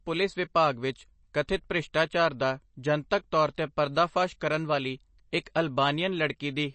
police ਵਿਭਾਗ ਵਿੱਚ ਕਥਿਤ ਭ੍ਰਿਸ਼ਟਾਚਾਰ ਦਾ ਜਨਤਕ ਤੌਰ 'ਤੇ ਪਰਦਾਫਾਸ਼ ਕਰਨ ਵਾਲੀ ਇੱਕ ਅਲਬਾਨੀਅਨ ਲੜਕੀ ਦੀ